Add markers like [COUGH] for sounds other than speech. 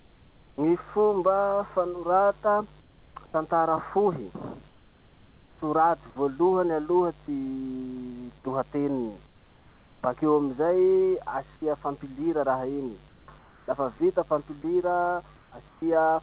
Gny fomba fanorata tantara fohy. [NOISE] Soraty voalohany aloha ty [HESITATION] lohateniny. Bakeo amizay, asia fampilira raha iny, lafa vita fampilira, asia